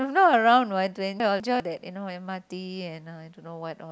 I'm not around what to enjoy all that you know m_r_t and I don't know what all